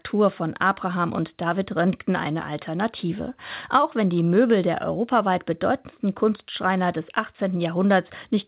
von Abraham und David Röntgen eine Alternative. Auch wenn die Möbel der europaweit bedeutendsten Kunstschreiner des 18. Jahrhunderts nicht